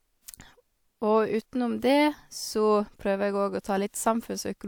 Og utenom dét, så prøver jeg óg å ta litt samfunnsøkonomi.